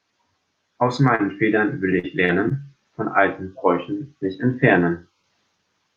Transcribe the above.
Aus meinen Fehlern will ich lernen, von alten Bräuchen mich entfernen.